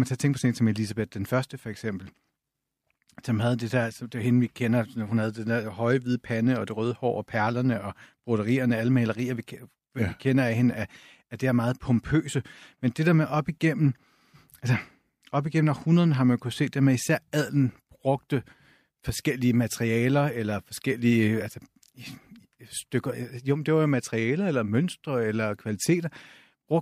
til at tænke på sådan en som Elisabeth den Første for eksempel, som havde det der, altså, det er hende, vi kender, hun havde den der høje hvide pande og det røde hår og perlerne og broderierne, alle malerier, vi, ja. vi kender af hende, at, det er meget pompøse. Men det der med op igennem, altså op igennem århundreden har man kunne se det med især adlen brugte øh, forskellige materialer, eller forskellige øh, altså, stykker, øh, jo, det var jo materialer, eller mønstre, eller kvaliteter,